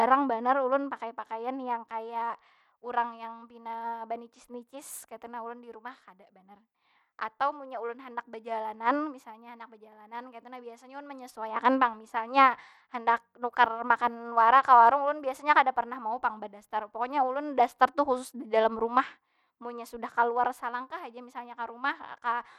jarang banar ulun pakai pakaian yang kaya urang yang pina banicis- nicis kaytu nah, ulun di rumah. Kada banar. Atau munnya ulun handak bajalanan, misalnya handak bajalanan kaytu nah biasanya ulun manyasuaikan pang. Misalnya handak nukar makan wara ka warung. Ulun biasanya kada pernah mau pang badaster, pokonya ulun daster tu khusus di dalam rumah. Munnya sudah kaluar salangkah aja, misalnya ka rumah, ka